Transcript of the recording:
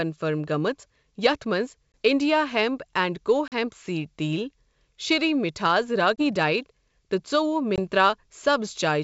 confirm گٔمٕژ یتھ مَنٛز India hemp and co hemp seed تیل شرٛی مٹھاز راگی ڈایٹ تہٕ ۲۴ منٛترٛا سبٕز چاے